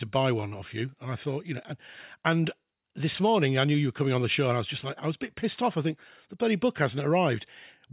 to buy one off you, and I thought, you know, and, and this morning I knew you were coming on the show, and I was just like, I was a bit pissed off. I think the bloody book hasn't arrived